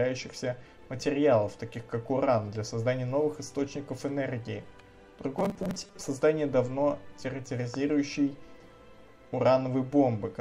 расщепляющихся материалов, таких как уран, для создания новых источников энергии. Другой путь – создание давно терроризирующей урановой бомбы,